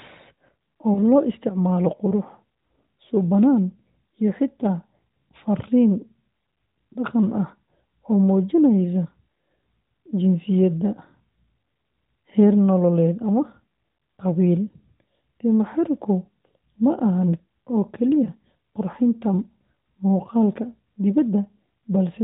oo loo isticmaalo qurux, suuban, iyo xitaa fariin dhaqan ah oo muujinaysa jinsiyad, da’, heer nololeed ama qabiil; timo-xirku ma ahan oo kaliya qurxinta muuqaalka dibadda, balse